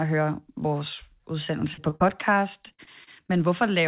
og hører vores udsendelse på podcast. Men hvorfor lave